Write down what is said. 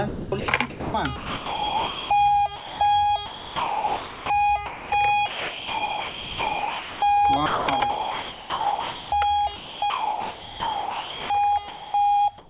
polisi teman-teman